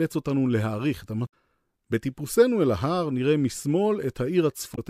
אותנו להאריך את המסלול. בטיפוסנו אל ההר נראה משמאל את העיר הצפונית ביותר